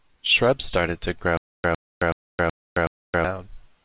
Shrubs started to grow town.